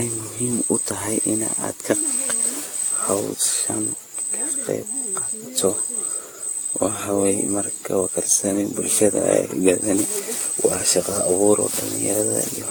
muhiim u tahay in aad hawshan ka qayb qaadato waxaweyo marki oo karsani bulshadha aya kagadhani wa shaqa abuur dalanyaradha iyo